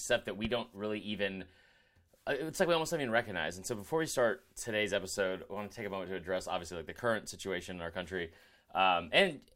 stuff that we don't really even. Uh, it's like we almost don't even recognize. And so, before we start today's episode, I want to take a moment to address, obviously, like the current situation in our country, um, and